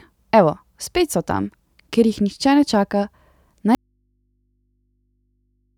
evo, spet so tam, kjer jih nihče ne čaka,